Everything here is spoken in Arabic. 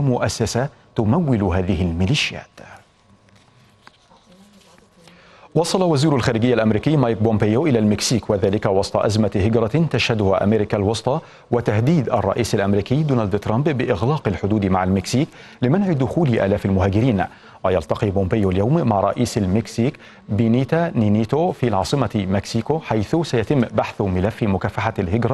مؤسسة تمول هذه الميليشيات وصل وزير الخارجية الأمريكي مايك بومبيو إلى المكسيك وذلك وسط أزمة هجرة تشهدها أمريكا الوسطى وتهديد الرئيس الأمريكي دونالد ترامب بإغلاق الحدود مع المكسيك لمنع دخول آلاف المهاجرين ويلتقي بومبيو اليوم مع رئيس المكسيك بينيتا نينيتو في العاصمة مكسيكو حيث سيتم بحث ملف مكافحة الهجرة